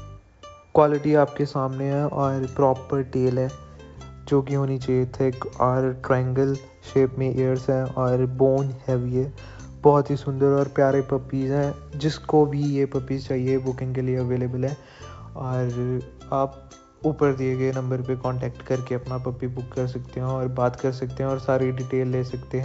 quality आपके सामने है और प्रॉपर टेल है जो कि होनी चाहिए थे और ट्रायंगल शेप में ईयर्स हैं और बोन हैवी है बहुत ही सुंदर और प्यारे पपीज़ हैं जिसको भी ये पपीज़ चाहिए बुकिंग के लिए अवेलेबल है और आप ऊपर दिए गए नंबर पे कांटेक्ट करके अपना पपी बुक कर सकते हैं और बात कर सकते हैं और सारी डिटेल ले सकते